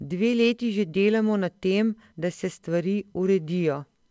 Dve leti že delamo na tem, da se stvari uredijo.